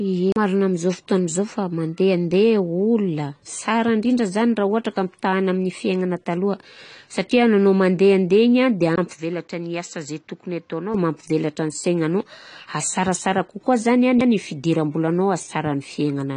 Ie, marigna ami zô fotoagna zô fa mandende ol, sara ndrindra zany raha ôhatra ka ampitahana amin'ny fiainagna taloha satria anao mandende igny an de agny mampivelatra ny asa zay tokony ataonao, mampivelatra ny saignanao, a sarasara kokoa zany an ny fidiram-bôlanao hahasara ny fiainagnanao.